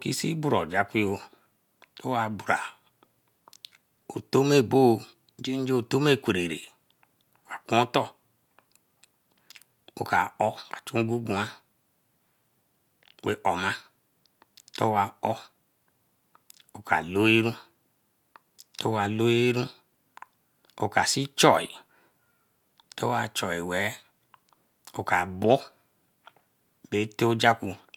seen bura ojakpo, weeh abura. Otamebo, ofeme ekwerere akun otor, oka or. Atungu jua weeh orma, towa or oka loiru, Oka see choe towa choe weeh, oka bor teh ojakpo